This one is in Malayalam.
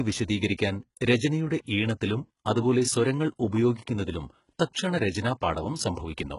വിശദീകരിക്കാൻ രചനയുടെ ഈണത്തിലും അതുപോലെ സ്വരങ്ങൾ ഉപയോഗിക്കുന്നതിലും തത്ക്ഷണ രചനാപാടവം സംഭവിക്കുന്നു.